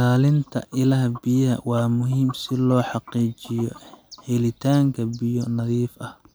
Ilaalinta ilaha biyaha waa muhiim si loo xaqiijiyo helitaanka biyo nadiif ah.